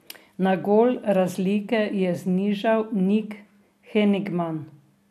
Na gol razlike je znižal Nik Henigman.